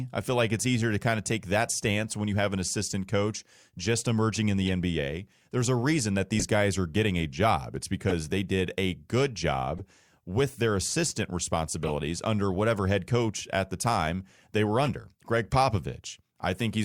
I feel like it's easier to kind of take that stance when you have an assistant coach just emerging in the NBA. There's a reason that these guys are getting a job, it's because they did a good job with their assistant responsibilities under whatever head coach at the time they were under. Gregg Popovich. I think he's